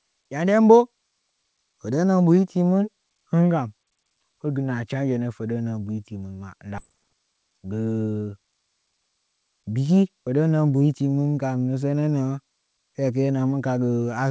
ya ndenbo fədə nə’ə rubudi mɨn hinkam huɗirnə a hanjunə fə də nə’ə mbuhifimin ndama gəə bɨki fədənə’ə mbuhutimɨn nanga’a sənə’ə sa ekɨye nə’ə hɨmin ka gə